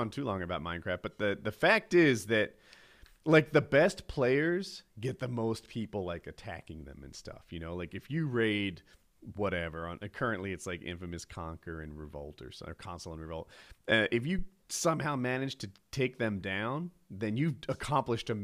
on too long about Minecraft, but the the fact is that like the best players get the most people like attacking them and stuff. You know, like if you raid whatever on currently it's like infamous conquer and revolt or, or console and revolt uh, if you somehow manage to take them down then you've accomplished a